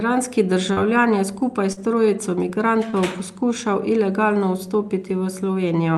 Iranski državljan je skupaj s trojico migrantov poskušal ilegalno vstopiti v Slovenijo.